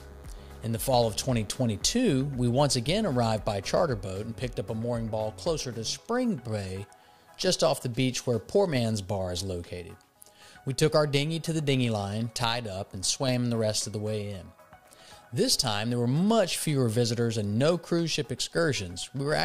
In the fall of 2022, we once again arrived by charter boat and picked up a mooring ball closer to Spring Bay just off the beach where Poor Man's Bar is located. We took our dinghy to the dinghy line, tied up, and swam the rest of the way in. This time, there were much fewer visitors and no cruise ship excursions. We were